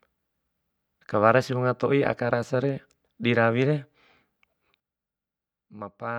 kawarasi wunga toi aka rasare dirawi re, ma